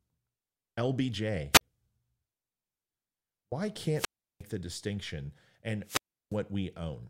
LBJ. Why can't the distinction and what we own?